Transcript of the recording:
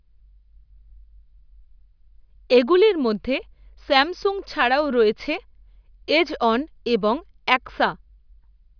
এগুলির মধ্যে স্যামসুং ছাড়াও রয়েছে এজঅন এবং অ্যাক্সা